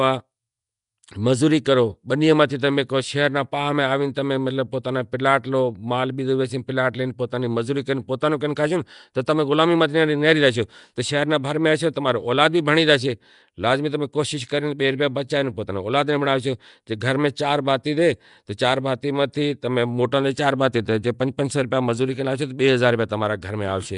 مزوری کرو بنیئے ناں سیڑے شہر میں زائے مزوری کرو مطلب تمیں شہر میں زائے پلاٹ لے آشو تو تمیں غلامی ماں نیکرے زاشو، شہر نے بھر میں آشو تو تماں رو اولاد بھی بھنڑے زاشے بئے روپیا بچائے تمیں اولاد ناں بھنڑاشو تو گھر میں چار بھاتی سے تو چار بھاتی متھے پانس پانس ہو روپیا مزوری کرشو تو تمارے گھر میں